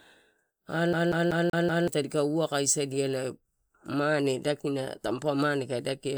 Alamu tadika uwaka sadi elae mane dakina, tampau mane kai dakia